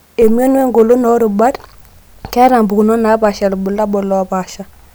Emion wengolon toorubat, keeta mpukunot naapaasha ilbulabul oopaasha.